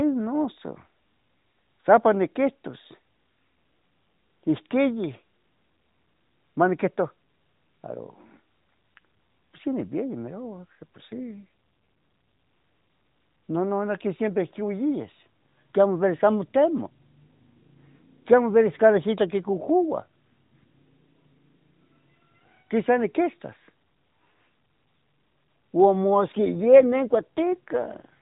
noso ocsapa niquihtos, ihquiyi, maniquihto, pero simi bieyi mirauac de por si, nononah que siempre uhquin uyiyas que amo deveras amo temo, que amo veras canah itla quicocua que sa niquistas, ua masqui yeh neh cuateca,